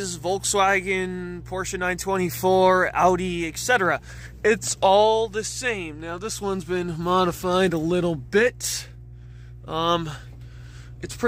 Volkswagen, Porsche 924, Audi, etc. It's all the same. Now, this one's been modified a little bit. Um, it's pretty